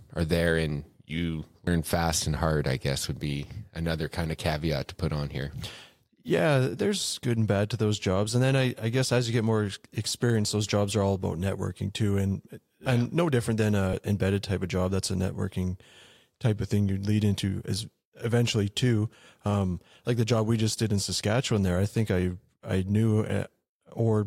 are there and you learn fast and hard, I guess, would be another kind of caveat to put on here. Yeah, there's good and bad to those jobs, and then I, I guess as you get more experience, those jobs are all about networking too, and and no different than a embedded type of job. That's a networking type of thing you'd lead into as eventually too. Um, like the job we just did in Saskatchewan, there, I think I I knew uh, or